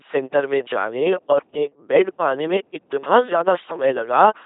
centre में जाने और एक बेड पाने में इतना ज़्यादा समय लगा